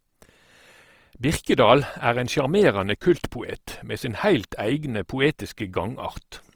Birkedal er ein sjarmerande kultpoet med sin heilt eigne poetiske gangart.